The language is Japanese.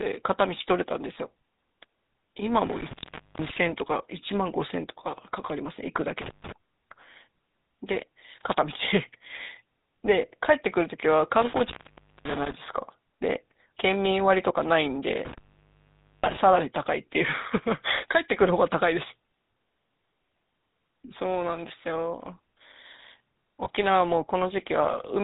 で片道取れたんですよ。今2千とか1万5千とかかかりますね。行くだけで、片道。で、帰ってくるときは観ですか。で、県民割とかないんで、さらに高いっていう 帰ってくる方が高いです。そうなんですよ。沖縄はもうこの時期は海